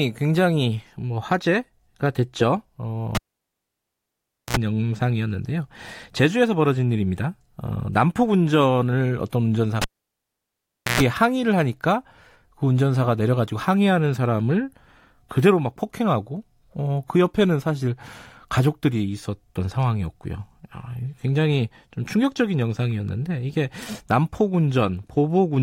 굉장히 뭐 화제가 됐죠. 어, 영상이었는데요. 제주에서 벌어진 일입니다. 어, 남포 운전을 어떤 운전사가 항의를 하니까 그 운전사가 내려가지고 항의하는 사람을 그대로 막 폭행하고 어, 그 옆에는 사실 가족들이 있었던 상황이었고요. 아, 굉장히 좀 충격적인 영상이었는데 이게 남포군전, 보복운전